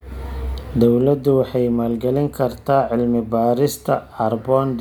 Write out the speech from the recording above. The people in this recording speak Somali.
Dawladdu waxay maalgelin kartaa cilmi-baarista carbon